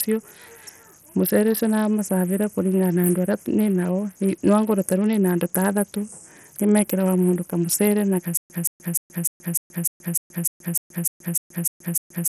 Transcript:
ucio na mucele usio namasavina kulingana na andu aria ninao nwangorwe ta riu ina andu to athatu ngimekiriro mucele na